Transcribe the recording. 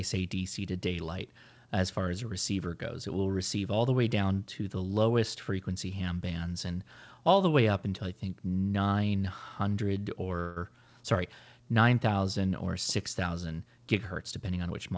say DC to daylight as far as a receiver goes. It will receive all the way down to the lowest frequency ham bands and all the way up until I think 900 or, sorry, 9,000 or 6,000 gigahertz, depending on which